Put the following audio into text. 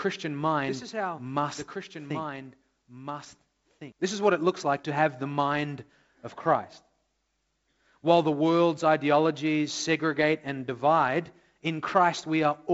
This is how the Christian mind must think. This is what it looks like to have the mind of Christ. While the world's ideologies segregate and divide, in Christ we are